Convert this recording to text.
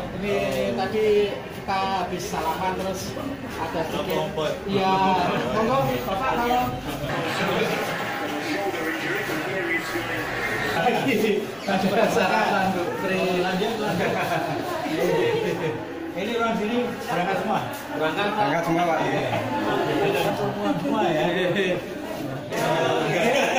ini oh. tadi kita habis salaman terus ada sedikit iya monggo bapak kalau ada sarapan lanjut ini orang sini berangkat semua berangkat berangkat semua pak iya. semua semua ya